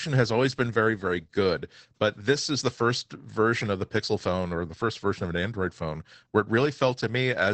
has always been very very good, but this is the first version of the Pixel phone or the first version of an Android phone where it really felt to me as